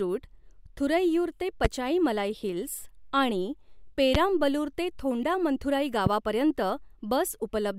route Thuraiyur ते Pachaimalai hills आणि पेरामबलुर ते थोंडामंथुराई गावापर्यंत बस उपलब्ध